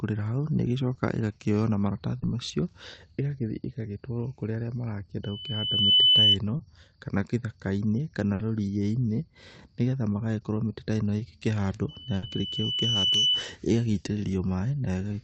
hau nĩ ĩgĩcokaga ĩgakĩoywo na maratathi macio, ĩgagĩthiĩ ĩgagĩtwarwo kũrĩ arĩa marakĩenda kũhanda mĩtĩ ta ĩno, kana gĩthaka-inĩ, kana rũriĩ-inĩ nĩgetha magagĩkorwo mĩtĩ ta ĩno igĩkĩhandwo, na yakĩrĩkia gũkĩhandwo ĩgagĩitĩrĩrio maĩ na ĩgagĩkorwo